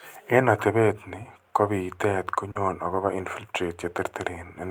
Eng' atepet ni ko biitet ko nyon akopo infiltrate che terteren, ne